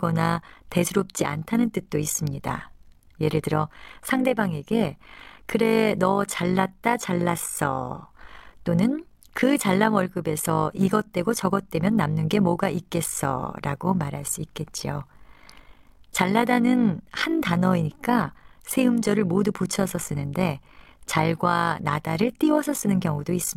못하거나 대수롭지 않다는 뜻도 있습니다. 예를 들어 상대방에게 그래 너 잘났다 잘났어 또는 그 잘남 월급에서 이것 되고 저것 되면 남는 게 뭐가 있겠어 라고 말할 수 있겠지요. 잘나다는 한 단어이니까 세 음절을 모두 붙여서 쓰는데 잘과 나다를 띄워서 쓰는 경우도